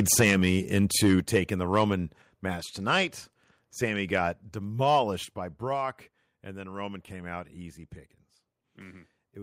Sammy into taking the Roman match tonight. Sammy got demolished by Brock, and then Roman came out easy pickings. Mm-hmm. It